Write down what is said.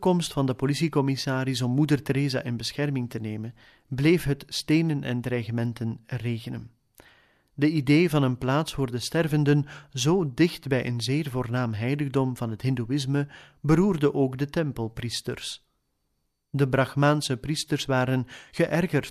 tussenkomst van de politiecommissaris om moeder Teresa in bescherming te nemen, bleef het stenen en dreigementen regenen. De idee van een plaats voor de stervenden zo dicht bij een zeer voornaam heiligdom van het Hindoeïsme beroerde ook de tempelpriesters. De Brahmaanse priesters waren geërgerd